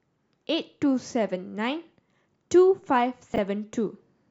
eight two seven nine two five seven two